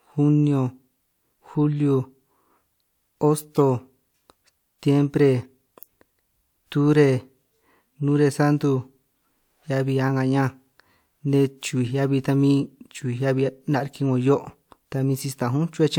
junio, julio, hosto, stiembre, tubre, nuresantu, heabi a'ngaj ña'anj, nej chubij heabi ta min chubij heabi 'na' riki 'ngo hio' ta min si-stan'anj únj chuhua